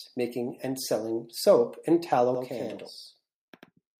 making and selling soap and tallow candles.